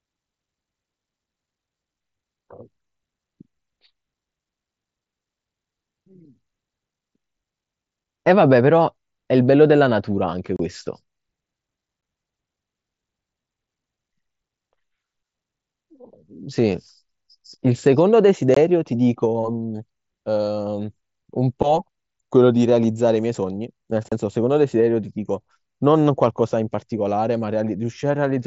E vabbè, però è il bello della natura anche questo. Sì. Il secondo desiderio, ti dico, mh, ehm, un po' quello di realizzare i miei sogni. Nel senso, il secondo desiderio, ti dico, non qualcosa in particolare, ma reali- riuscire a realizzare